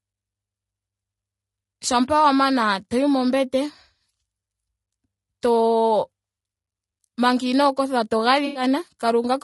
shampa wa mana to yi mombete. too. manga inoo kotha to galikana kalunga